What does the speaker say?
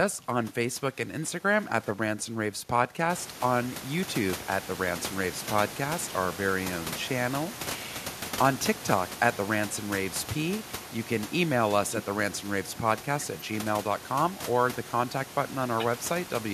us on Facebook and Instagram at the Rants and Raves Podcast, on YouTube at the Rants and Raves Podcast, our very own channel, on TikTok at the Rants and Raves P. You can email us at the Rants and Raves Podcast at gmail.com or the contact button on our website,